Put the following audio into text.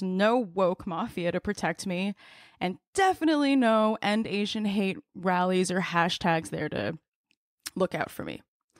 no woke mafia to protect me, and definitely no end Asian hate rallies or hashtags there to look out for me.